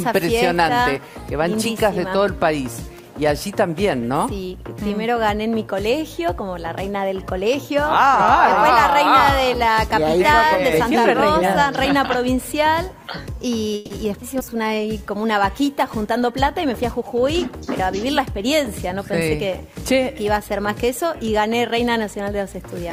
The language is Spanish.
es impresionante. que van chicas de todo el país. Y allí también, ¿no? Sí, mm. primero gané en mi colegio, como la reina del colegio. Ah, después ah, la reina ah. de la capital, de Santa Rosa, reina provincial. Y, después hicimos una como una vaquita juntando plata y me fui a Jujuy, pero a vivir la experiencia, no pensé que, iba a ser más que eso y gané Reina Nacional de los Estudiantes.